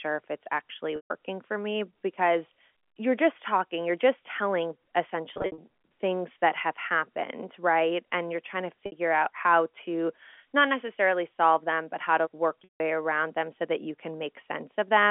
sure if it's actually working for me because you're just talking, you're just telling essentially things that have happened, right? And you're trying to figure out how to not necessarily solve them, but how to work way around them so that you can make sense of them